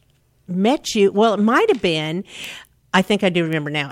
met you, well, it might have been I think I do remember now. I